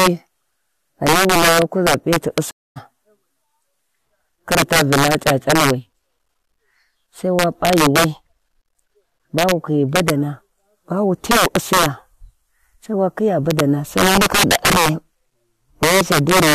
ghin wu layi wa kuza p`iyati usana, karta valla c`acalwi sai wa p`ayuuwai, ba wu khinyi badama ba wa ti wu usiya, saiwa khiya badana sai wa ndaka di arnai, di wiya ca duni